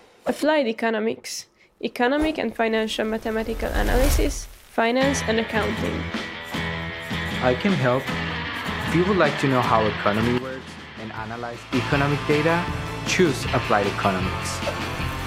Applied Economics, Economic and Financial Mathematical Analysis, Finance and Accounting. I can help. If you would like to know how economy works and analyze economic data, choose Applied Economics.